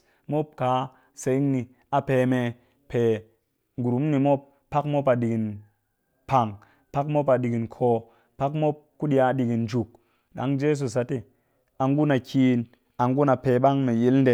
mop kaa seng ni, a pe mee? Pe ngurum ni mop pak mop a digin pang, pak mop a digin ko, pak mop kuɗi a digin njuk. Ɗang jeso te "a ngun a kiin, a ngun a pebang mu yil ndee"